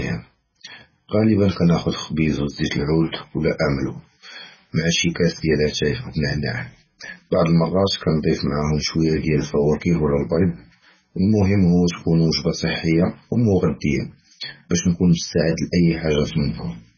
גַּלְבָּאן קִנְנַאחְד חֻבִּיז וְזַיְת הַעֻוד וְלָא אָאַמְלָא, מַעַ שִי קַאס דִיַּל הָאִתַאי בַּנְנַעַע, בַּעְד הַמַּרַאת קִנְדִּיף מַעַהוּם שׁוּיָא דִיַּל הַפֻּוַאקְה וְלָא הַבֵּיד, הַמֻּהִם הוּוּ תְקוּן וְגַ'בָּה סְחִיָּה וּמְגַ'דִּיִה בַּאש נַקּוּן מֻסְתַעְד לְאִי חַאגָה פִיּוּסְבַּاح.